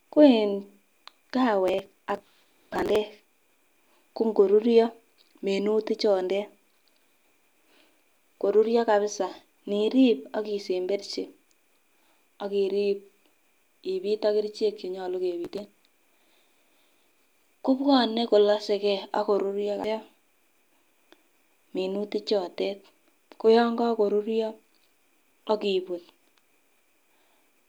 ko en kawek ak pandek ko ngoruryo minutik chondet kororyo kabisa nirib ak isemberchi ak nipit ipit ak kerichek chenyolu keboishen ko bwone kolosegee ak koruryo minutik choton ko yon kokoruryo minutik chotet ak ibut